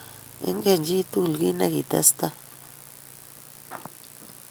Ingen chii tuguk kiit negitestai